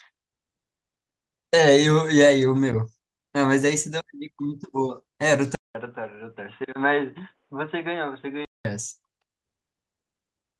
É, eu, e aí, o meu? Ah, mas aí você deu uma dica muito boa. É, Era o Taro, era o Taro, era o Taro. Você- Mas você ganhou, você ganhou essa.